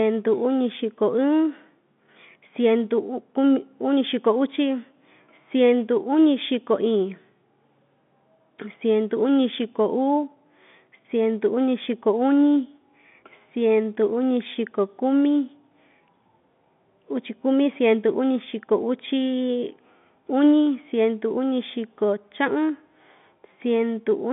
siendu uñixiko ɨɨn, siendu u kum uñixiko uchi, siendu uñixiko iin, siendu uñixiko uu, siendu uñixiko uñi, siendu uñixiko kumi uchi kumi, siendu uñixiko uchi uñi, siendu uñixiko cha'un, siendu